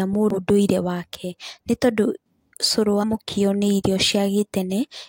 mũndũ ũndũire wake, nĩ tondũ cũrũ wa mũkio nĩ irio cia gĩtene,